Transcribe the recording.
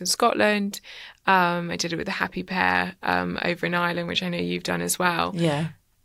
in Scotland. Um, I did it with the Happy Pear um, over in Ireland, which I know you've done as well. Yeah,